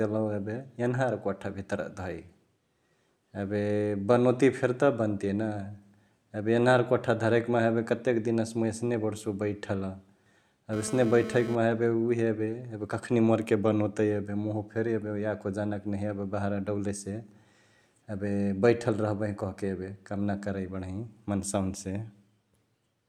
देलौ एबे यनहार कोवाठा भित्रा धैइ, एबे बनोतिय फेरी त बन्तिय न एबे यनहार कोठा धरैक माहा एबे कतेक दिनसे मुइ यसने बडसु बैठल । एबे यसने बैठइक माहा एबे उहे एबे...एबे कखनी मोरके बनोतै एबे मुहु फेरी एबे याको जानाक नहिय बहरा डौलेसे एबे बैठल रहबही कहके एबे कामना करै बडही मन्सावानी से ।